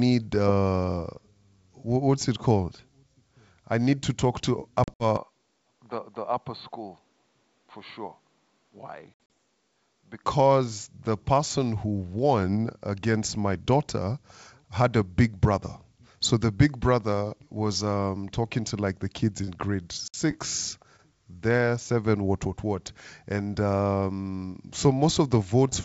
need uh, what's it called? I need to talk to upper the the upper school, for sure. Why? Because the person who won against my daughter had a big brother. So the big brother was um, talking to like the kids in grade six, there seven, what what what, and um, so most of the votes